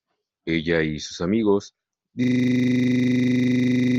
Ella y sus amigos